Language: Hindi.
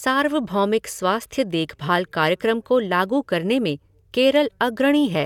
सार्वभौमिक स्वास्थ्य देखभाल कार्यक्रम को लागू करने में केरल अग्रणी है।